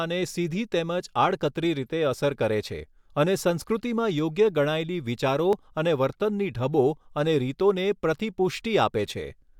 સીધી તેમજ આડકતરી રીતે અસર કરે છે અને સંસ્કૃતિમાં યોગ્ય ગણાયેલી વિચારો અને વર્તનની ઢબો અને રીતોને પ્રતિપુષ્ટિ આપે છે.